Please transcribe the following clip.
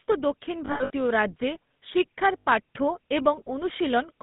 দক্ষিণ ভারতীয় রাজ্যে শিক্ষার পাঠ্য এবং অনুশীলন